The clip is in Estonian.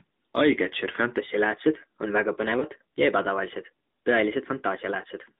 EyeCatcher Fantasy läätsed on väga põnevad ja ebatavalised, tõelised fantaasialäätsed.